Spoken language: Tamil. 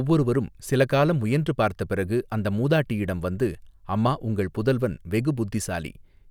ஒவ்வொருவரும் சிலகாலம் முயன்று பார்த்தபிறகு அந்த மூதாட்டியிடம் வந்து அம்மா உங்கள் புதல்வன் வெகு புத்திசாலி